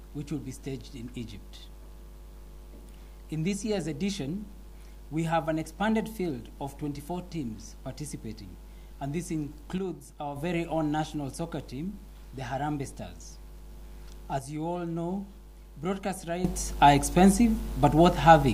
which will be staged in Egypt. In this year's edition, we have an expanded field of 24 teams participating and this includes our very own national soccer team, the Harambee Stars. As you all know, broadcast rights are expensive but worth having